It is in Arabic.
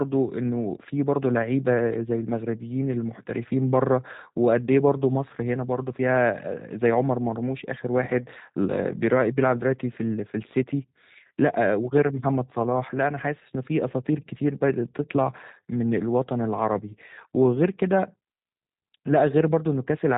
برضو انه في برضو لعيبه زي المغربيين المحترفين بره وقد ايه برضو مصر هنا برضو فيها آه، زي عمر مرموش اخر واحد ل- بيرا- بيلعب دلوقتي في ال في السيتي لا وغير محمد صلاح لا انا حاسس انه في اساطير كتير بدأت تطلع من الوطن العربي وغير كده لا غير برضو انه كاس